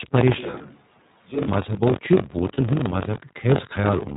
پریشان زِ مذہبو چھ بھوٗتن ہُند مضحکہ خیز خیال اۄنمُت